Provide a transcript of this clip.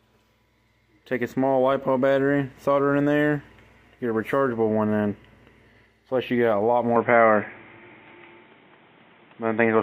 Take a small LiPo battery, solder it in there, get a rechargeable one in. Plus you got a lot more power. But I think